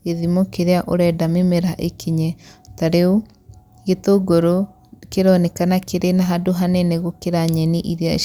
gĩthimo kĩrĩa ũrenda mĩmera ĩkinye. Tarĩu, gĩtũngũrũ kĩronekana kĩrĩ na handũ hanene gũkĩra nyeni ĩria